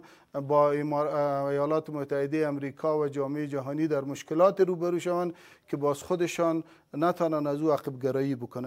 با ایالات متحده امریکا و جامعه جهانی در مشکلات روبرو شوند که باز خودشان نتانن از او عقب گرایی بکنن